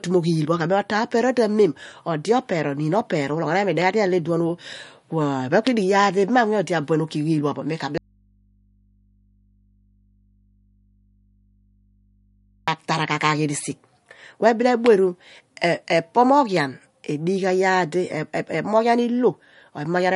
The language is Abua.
ogheel ko bem mo tah epeer doh amem ode opeer oniin opeer uloghonan imi dighaagh li erol iduon ku ibam anmuuny pho ogheel pho phon mika abile ratura ghan koghi resigh ku ebile bue eru e/pomoghian redighi ghan iyaar di